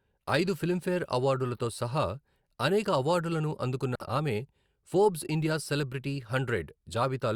ఐదు ఫిలింఫేర్ అవార్డులతో సహా అనేక అవార్డులను అందుకున్న ఆమె ఫోర్బ్స్ ఇండియా సెలబ్రిటీ హండ్రెడ్ జాబితాలో